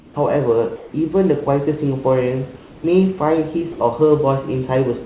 however even the quieter Singaporean may find his or her voice in cyberspace